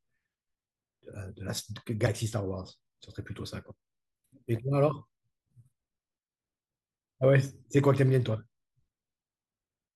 la- de la galaxie Star Wars. Ça serait plutôt ça, quoi. Et toi, alors? Ah ouais, c'est quoi que t'aimes bien, toi?